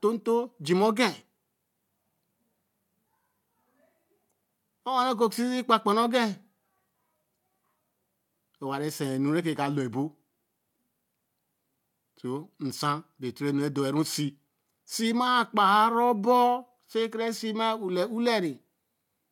ton toō jima o yen o ho re ka sisi gbere o gen o wa re enu re keka lor e bo. so n san be to-ro enu re dor wa rusī. sī maā kpara bo. te kere sī mma uo le uo le re